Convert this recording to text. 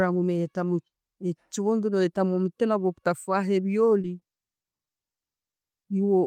no'wetamu omutiima gwo butafaho ebyoli, eiwe